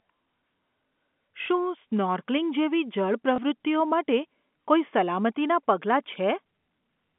શું સ્નૉર્કલિંગ જેવી જળ પ્રવૃત્તિઓ માટે કોઈ સલામતીનાં પગલાં છે?